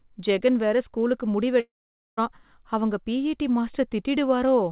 ஜெகன் வேற ஸ்கூலுக்கு முடி போறான் அவங்க பிஇடி மாஸ்டர் திட்டிடுவரோ